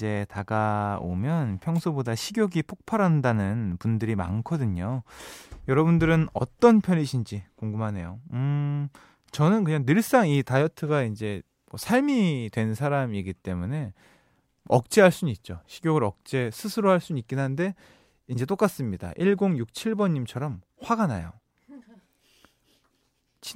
이제 다가오면 평소보다 식욕이 폭발한다는 분들이 많거든요. 여러분들은 어떤 편이신지 궁금하네요. 음, 저는 그냥 늘상 이 다이어트가 이제 뭐 삶이 된 사람이기 때문에 억제할 수는 있죠. 식욕을 억제 스스로 할 수는 있긴 한데 이제 똑같습니다. 1067번님처럼 화가 나요.